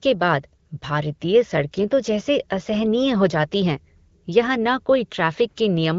के बाद, भारतीय सड़कें तो जैसी असहनीय हो जाती हैं। यहाँ न कोई ट्रैफिक के नियमों